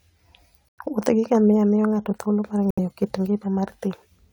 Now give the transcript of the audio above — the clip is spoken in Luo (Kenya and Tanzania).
Wuoth gi ngamia miyo ng'ato thuolo mar ng'eyo kit ngima mar thim.